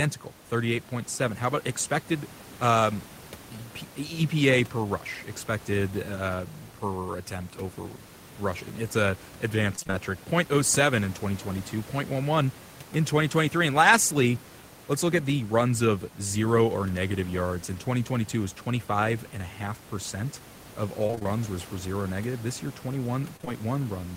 identical, 38.7. How about expected um, EPA per rush expected uh, per attempt over rushing. It's a advanced metric 0.07 in 2022, 0.11 in 2023. And lastly, let's look at the runs of zero or negative yards. In 2022 was 25.5% of all runs was for zero negative. This year 21.1 runs